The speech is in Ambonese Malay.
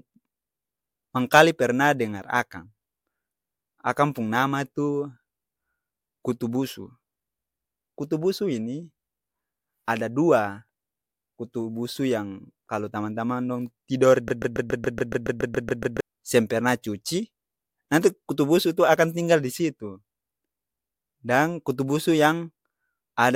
mangkali pernah dengar akang. Akang pung nama tu kutu busu. Kutu busu ini ada dua, kutu busu yang kalo tamang-tamang dong tidor seng pernah cuci, nanti kutu busu tu akang tinggal di situ. dan kutu busu yang ada